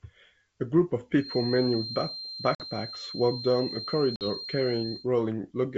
A group of people, many with backpacks, walk down a corridor carrying rolling luggage.